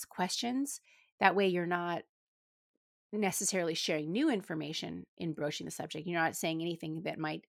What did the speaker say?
questions. That way, you're not necessarily sharing new information in broaching the subject. You're not saying anything that might